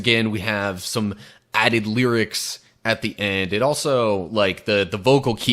again, we have some added lyrics at the end. It also like the the vocal key